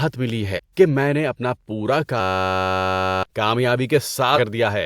ملی ہے کہ میں نے اپنا پورا کاروباری کامیابی کے ساتھ کر دیا ہے۔